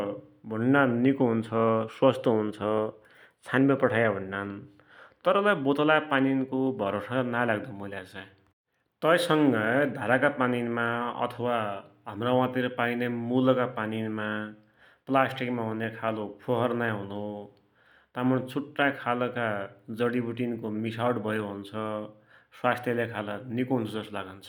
त भुण्णान निको हुन्छ, छानिबटि पठाया भुण्णान, तरलै बोतलका पानीनको भर नाइँ लाग्दो मुइ लाइ चाहि, तै संगै धाराका पानीनमा अथवा हमरा वा तिर पाइन्या मुलका पानीमा प्लास्टिक मा हुन्या खालको फोहर नाइँ हुनो, तामुणि छुट्टाइ खालका जडिबुटीनुको मिसावट भया हुन्छ।